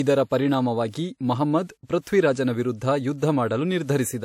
ಇದರ ಪರಿಣಾಮವಾಗಿ ಮಹಮ್ಮದ್ ಪೃಥ್ವಿರಾಜನ ವಿರುದ್ಧ ಯುದ್ಧ ಮಾಡಲು ನಿರ್ಧರಿಸಿದ.